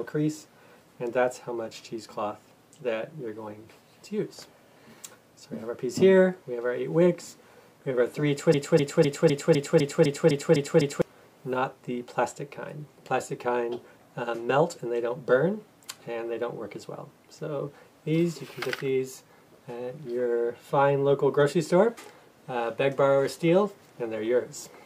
crease, and that's how much cheesecloth that you're going to use. So we have our piece here, we have our eight wicks, we have our three twist not the plastic kind. The plastic kind uh, melt and they don't burn and they don't work as well. So these, you can get these at your fine local grocery store, uh, beg, borrow, or steal, and they're yours.